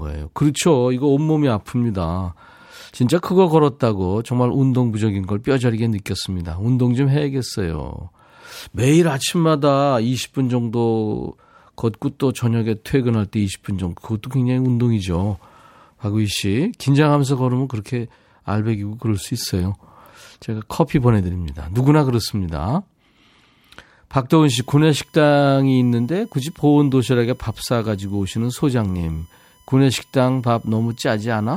거예요. 그렇죠. 이거 온몸이 아픕니다. 진짜 그거 걸었다고 정말 운동 부족인 걸 뼈저리게 느꼈습니다. 운동 좀 해야겠어요. 매일 아침마다 20분 정도 걷고 또 저녁에 퇴근할 때 20분 정도 그것도 굉장히 운동이죠. 박우희 씨 긴장하면서 걸으면 그렇게 알배기고 그럴 수 있어요. 제가 커피 보내드립니다. 누구나 그렇습니다. 박도훈 씨 구내식당이 있는데 굳이 보온 도시락에 밥 싸가지고 오시는 소장님. 구내식당 밥 너무 짜지 않아?